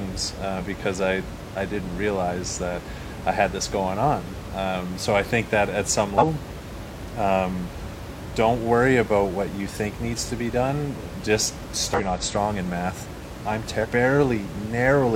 things um, because I I didn't realize that I had this going on. Um, so I think that at some level. Um, don't worry about what you think needs to be done. Just start you're not strong in math. I'm terrible barely, narrowly